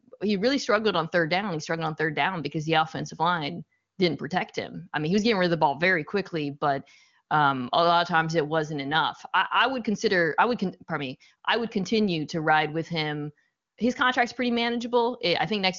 he really struggled on third down. He struggled on third down because the offensive line didn't protect him. I mean, he was getting rid of the ball very quickly, but um, a lot of times it wasn't enough. I, I would consider, I would, con- pardon me, I would continue to ride with him his contract's pretty manageable. It, I think next